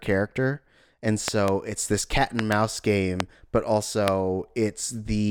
character and so it's this cat and mouse game, but also it's